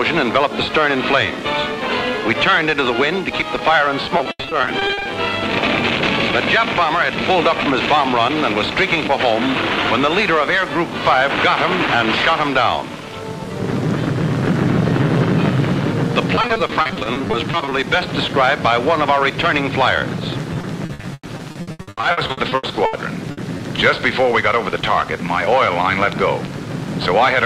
enveloped the stern in flames. We turned into the wind to keep the fire and smoke astern. The Jap bomber had pulled up from his bomb run and was streaking for home when the leader of Air Group 5 got him and shot him down. plight of the Franklin was probably best described by one of our returning flyers. I was with the first squadron. Just before we got over the target, my oil line let go. So I had to